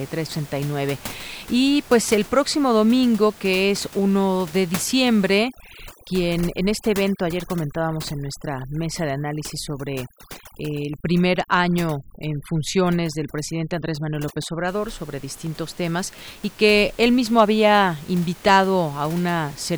69. Y pues el próximo domingo, que es 1 de diciembre, quien en este evento ayer comentábamos en nuestra mesa de análisis sobre eh, el primer año en funciones del presidente Andrés Manuel López Obrador sobre distintos temas y que él mismo había invitado a una